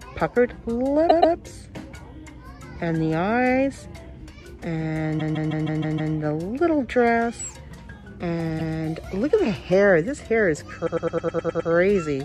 puckered lips and the eyes and the little dress. And look at the hair. This hair is crazy.